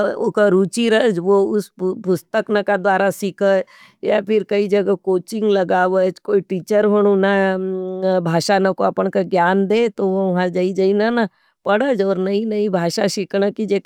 उका रूची रह ज़। वो उस पुस्तक ना का द्वारा शीक रह या फिर कई जग कोचिंग लगावज। कोई टीचर होनु ना भाषा ना को अपनका घ्यान दे तो वो जाए जाए ना पढ़ाज। और नई नई भाषा शीकना की ज़ेका